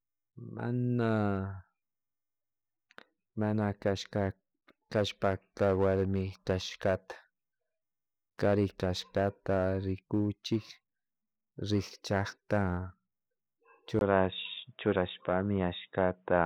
mana mana cashpa warmi cashkata kari cashkata rikuychik rikchakta churash churashpami ashkata